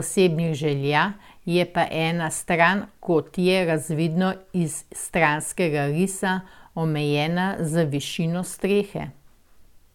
posebnih želja je pa ena stran, kot je razvidno iz stranskega risa, omejena z višino strehe.